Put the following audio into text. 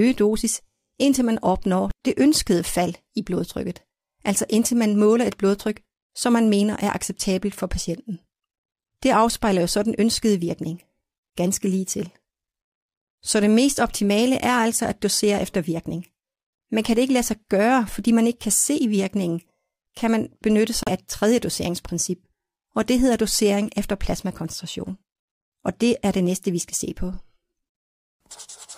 øge dosis indtil man opnår det ønskede fald i blodtrykket, altså indtil man måler et blodtryk, som man mener er acceptabelt for patienten. Det afspejler jo så den ønskede virkning, ganske lige til. Så det mest optimale er altså at dosere efter virkning. Men kan det ikke lade sig gøre, fordi man ikke kan se virkningen, kan man benytte sig af et tredje doseringsprincip, og det hedder dosering efter plasmakoncentration. Og det er det næste, vi skal se på